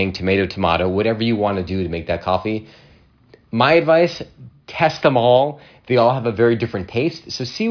tomato, tomato, whatever you want to do to make that coffee. My advice test them all. They all have a very different taste. So see